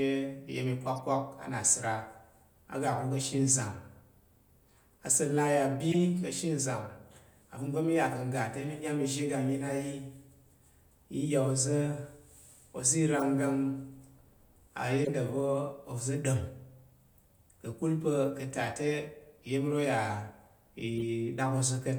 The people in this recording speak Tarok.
iya̱n ikwakkwak anasəra ma ga ko kashe nzam. Asa̱t na ya’ bi ka̱she nzam, va̱ngva̱ mi ya ka̱’ nggate mi nyan izhe ga nyin ayi. T ya oza̱ ozi ranggang ayada va̱ oza̱ ɗon. Ka̱kul pa̱ ka̱ ta te iya̱n ya